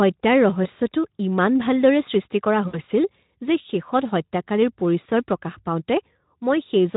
হত্যাৰ ৰহস্যটো ইমান ভালদৰে সৃষ্টি কৰা হৈছিল যে শেষত হত্যাকাৰীৰ পৰিচয় প্ৰকাশ পাওঁতে মই সেইজন